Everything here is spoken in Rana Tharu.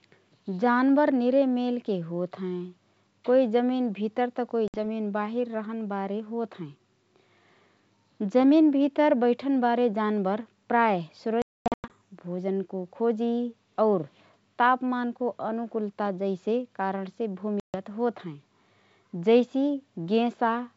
जानबर निरे मेलके होत हएँ । कोइ जमिन भितर त कोइ जमिन बाहिर रहनबारे होतहएँ । जमिन भितर बैठनबाले जानबर प्रायः सुरक्षा, भोजनको खोजी और तापमानको अनुकूलता जैसे कारणसे भूमिगत होतहएँ । जैसि: गेंसा,